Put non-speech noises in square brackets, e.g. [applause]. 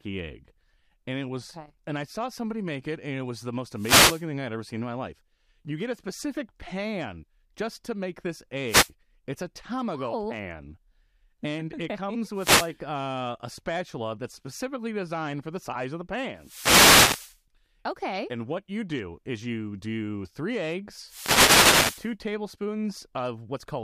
egg, and it was, okay. and I saw somebody make it, and it was the most amazing looking thing I'd ever seen in my life. You get a specific pan just to make this egg. It's a tamago oh. pan. And [laughs] okay. it comes with like uh, a spatula that's specifically designed for the size of the pan. Okay. And what you do is you do three eggs, uh, two tablespoons of what's called